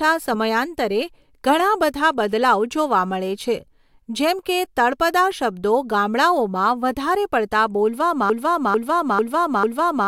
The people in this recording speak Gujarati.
સમયાંતરે ઘણા બધા બદલાવ જોવા મળે છે જેમકે તળપદાં શબ્દો ગામડાઓમાં વધારે પડતા બોલવામાં